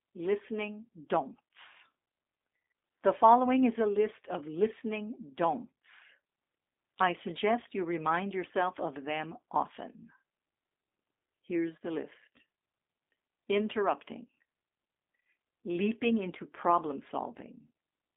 Listening don'ts. The following is a list of listening don'ts. I suggest you remind yourself of them often. Here's the list interrupting, leaping into problem solving,